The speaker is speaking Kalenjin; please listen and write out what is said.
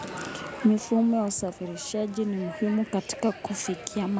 Mifumo ya usafirishaji ni muhimu katika kufikia